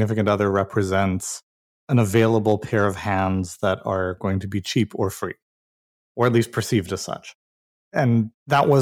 significant other represents an available pair of hands that are going to be cheap or free or at least perceived as such and that